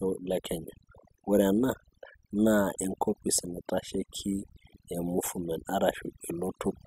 le Kenya. Ore ena na enkopis naitasheki ee movement arashu elototo,